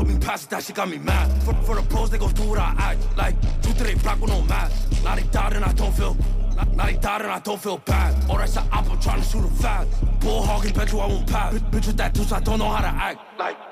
me pass it, that shit got me mad. For, the pros, they go through what I act. Like, they block with no Now they died and I don't feel. Now they died and I don't feel bad. All that's an apple trying to shoot a fat. Bullhawking, bet you I won't pass. B- bitch with that so I don't know how to act. Like.